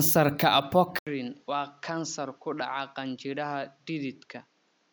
Kansarka apocrine waa kansar ku dhaca qanjidhada dhididka.